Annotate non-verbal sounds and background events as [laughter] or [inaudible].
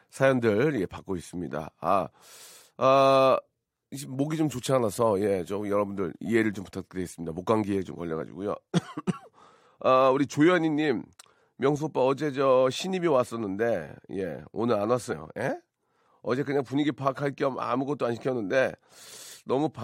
사연들, 예, 받고 있습니다. 아, 아, 목이 좀 좋지 않아서, 예, 좀 여러분들 이해를 좀 부탁드리겠습니다. 목감기에 좀 걸려가지고요. [coughs] 아, 우리 조현이님, 명소빠 어제 저 신입이 왔었는데, 예, 오늘 안 왔어요. 예? 어제 그냥 분위기 파악할 겸 아무것도 안 시켰는데, 너무